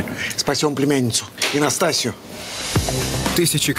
Спасем племянницу. И Настасью. Тысячи